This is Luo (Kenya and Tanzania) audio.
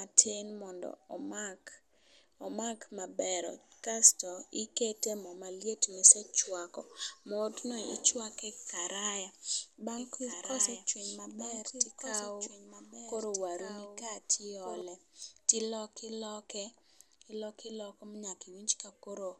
matin mondo omak maber. Kasto ikete moo maliet misechwake, mor no ichwake e karaya .Bang'' kosechweny maber tikawo koroo waru ni kati ole tiloke loke iloke iloke manyaki winj ka koro